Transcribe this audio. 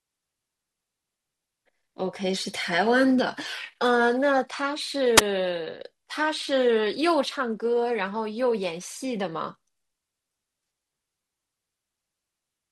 ，OK，是台湾的，呃，那他是他是又唱歌，然后又演戏的吗